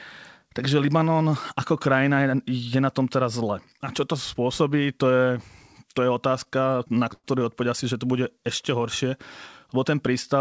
Takže Libanon ako krajina je na tom teraz zle. A čo to spôsobí, to je, to je otázka, na ktorú odpovedia si, že to bude ešte horšie, lebo ten prístav